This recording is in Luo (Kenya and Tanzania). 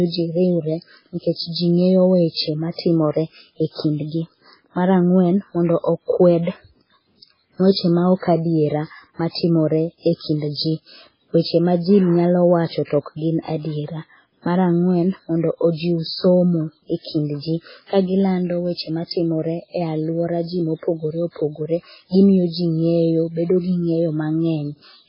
ji riwrenikech ji ngeyo weche matimore e kind gi. Mar angwen ,mondo okwed weche ma ok adiera matimore e kind ji, weche ma ji nyalo wacho to ok gin adiera, mar angwen mondo ojiw somo e kind ji ka gilando weche matimore e aluora ji mopogore opogore ,gimiyo ji ng'eyo mang'eny